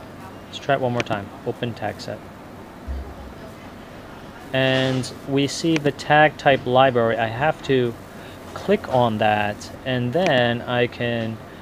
Let's try it one more time. Open tag set. And we see the tag type library. I have to click on that and then I can